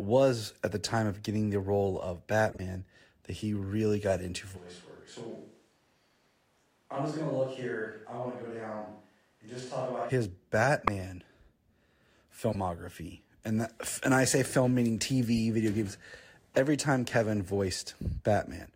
was at the time of getting the role of Batman that he really got into voice work. So I'm just going to look here. I want to go down and just talk about his Batman filmography. And that, and I say film meaning TV, video games. Every time Kevin voiced Batman